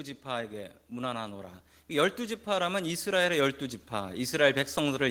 지파에게 문안하노라. 열두 지파라면 이스라엘의 열두 지파, 이스라엘 백성들을 얘기하는